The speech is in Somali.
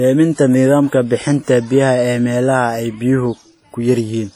Deminta nidaamka bixinta biyaha ee meelaha ay biyuhu ku yar yihiin.